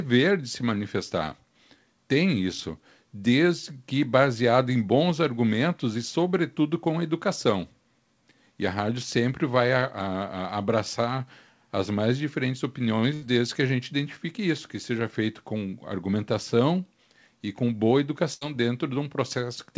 dever de se manifestar. Tem isso, desde que baseado em bons argumentos e, sobretudo, com educação. E a rádio sempre vai a, a, a abraçar as mais diferentes opiniões, desde que a gente identifique isso, que seja feito com argumentação e com boa educação dentro de um processo que